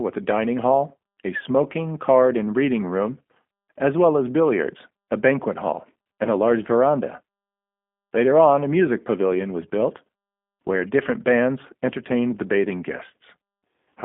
with a dining hall, a smoking, card, and reading room, as well as billiards, a banquet hall, and a large veranda. Later on, a music pavilion was built where different bands entertained the bathing guests.